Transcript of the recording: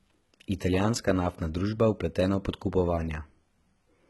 Italijanska naftna družba vpletena v podkupovanja.